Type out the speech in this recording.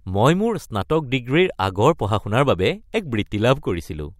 মই মোৰ স্নাতক ডিগ্ৰীৰ আগৰ পঢ়া-শুনাৰ বাবে এক বৃত্তি লাভ কৰিছিলো।